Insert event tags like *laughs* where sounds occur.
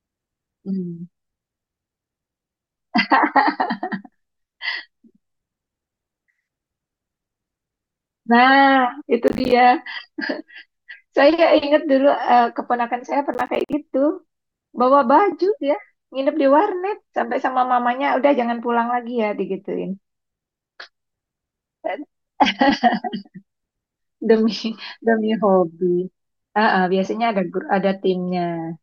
Hmm. Nah, itu dia. Saya ingat dulu eh, keponakan saya pernah kayak gitu. Bawa baju ya, nginep di warnet sampai sama mamanya udah jangan pulang lagi ya digituin. demi *laughs* demi hobi. Ah, ah, biasanya ada gru- ada timnya,